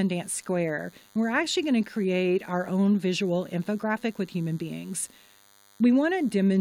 Sundance Square. We're actually going to create our own visual infographic with human beings. We want to